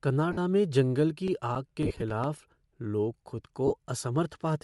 Canada में जंगल की आग के खिलाफ लोग खुद को असमर्थ पाते